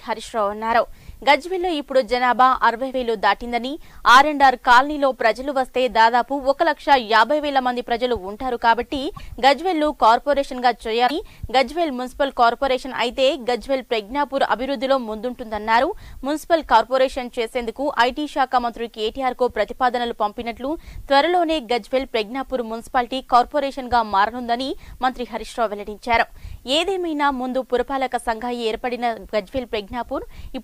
హరీష్ రావు అన్నారు గజ్వెల్లో ఇప్పుడు జనాభా అరవై వేలు దాటిందని ఆర్ అండ్ ఆర్ కాలనీలో ప్రజలు వస్తే దాదాపు ఒక లక్ష యాభై వేల మంది ప్రజలు ఉంటారు కాబట్టి కార్పొరేషన్ కార్పొరేషన్గా చేయాలని గజ్వెల్ మున్సిపల్ కార్పొరేషన్ అయితే గజ్వెల్ ప్రజ్ఞాపూర్ అభివృద్ధిలో ముందుంటుందన్నారు మున్సిపల్ కార్పొరేషన్ చేసేందుకు ఐటీ శాఖ మంత్రి కేటీఆర్ కు ప్రతిపాదనలు పంపినట్లు త్వరలోనే గజ్వెల్ ప్రజ్ఞాపూర్ మున్సిపాలిటీ కార్పొరేషన్గా మారనుందని మంత్రి హరీష్ రావు వెల్లడించారు ఏదేమైనా ముందు పురపాలక సంఘం ఏర్పడిన గజ్వేల్ ప్రజ్ఞాపూర్